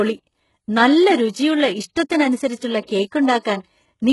! നല്ല രുചിയുള്ള ഇഷ്ടത്തിനു അനിസരിച്ചുള്ള കേക്കുണ്ടാക്കാന്‍